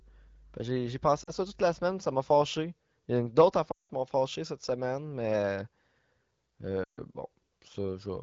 J'ai pensé ça toute la semaine, ça m'a fâché. Il y a d'autres affaires m'ont fâché cette semaine, mais bon, ça, je vais